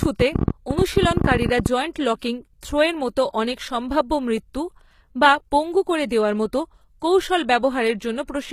অনুশীলনকারীরা joint locking থ্রোয়ের মতো অনেক সম্ভাব্য মৃত্যু বা পঙ্গু করে দেওয়ার মত কৌশল ব্যবহারের জন্য